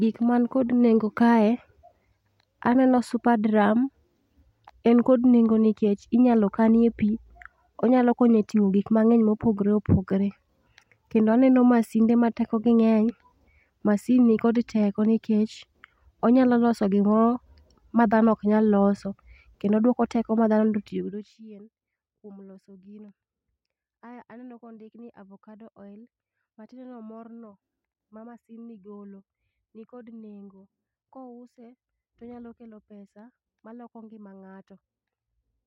Gik man kod nengo kae, aneno superdrum. En kod nengo nkech inyalo kanie pii, onyalo konyo e ting'o gik mang'eny mopogre opogre. Kendo aneno masinde ma tekogi ng'eny. Masin ni kod teko nikech, onyalo loso gimoro ma dhano oknyal loso, kendo odwoko teko ma dhano do tio godo chien kwom loso gino. Ae aneno kondik ni avocado oil. Matiende ni mor no, ma masin ni golo, ni kod nengo. Kouse to nyalo kelo pesa maloko ngima ng'ato.